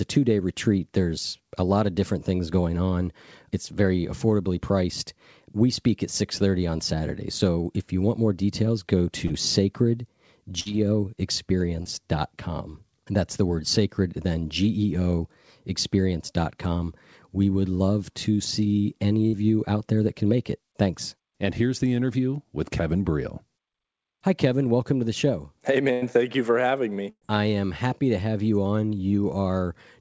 a two day retreat. There's a lot of different things going on. It's very affordably priced. We speak at 6.30 on Saturday. So if you want more details, go to sacredgeoexperience.com. That's the word sacred, then geo experience.com. We would love to see any of you out there that can make it. Thanks. And here's the interview with Kevin Breel. Hi, Kevin. Welcome to the show. Hey, man. Thank you for having me. I am happy to have you on. You are